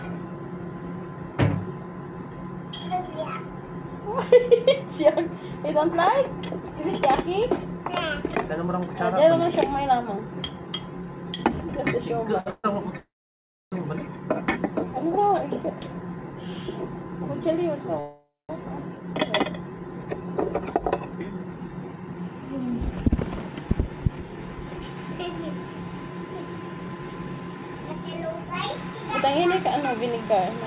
Siyag. You don't like? Is it yucky? Dala mo lang kutsara. Ah, Dala mo siyang may lamang. Ikat raw ako itong balik. Ano raw? Ikat. Kutsali yun to. Ito yun ka ano, vinegar.